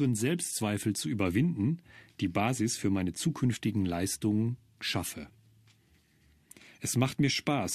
Selbstzweifel zu überwinden, die Basis für meine zukünftigen Leistungen schaffe. Es macht mir Spaß,